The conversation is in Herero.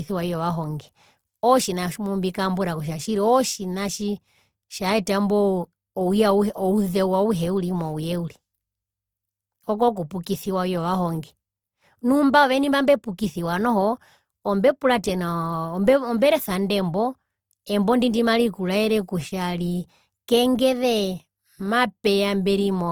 iyo vahonge ootjina mumbikambura kutja tjiri ootjina tji tjaeta imbo ouye auhe ouzeu auhe uriri mouye uri okokupukisiwa iyo vahonge nu imba oveni mba mbepukisiwa noho ombepuratenaa omberesa inde mbo embo ndi ndimarikuraere kutja kengezee mapeya mberi